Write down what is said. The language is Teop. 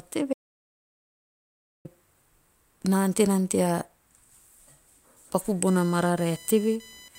teve. na ante nana tea paku bona mararae teve